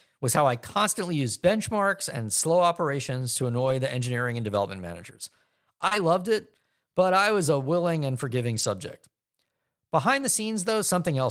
was how I constantly used benchmarks and slow operations to annoy the engineering and development managers. I loved it, but I was a willing and forgiving subject. Behind the scenes, though, something else